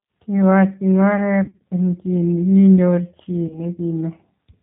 Kiwach kingoret eng chi nikinyor chi nikimee